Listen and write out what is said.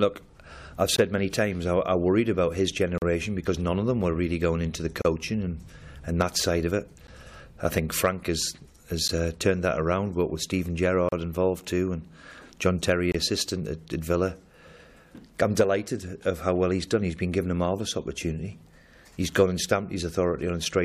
look, I've said many times I, I worried about his generation because none of them were really going into the coaching and, and that side of it. I think Frank has has uh, turned that around. What was Steven Gerrard involved too, and John Terry assistant at, at, Villa. I'm delighted of how well he's done. He's been given a marvellous opportunity. He's gone and stamped his authority on straight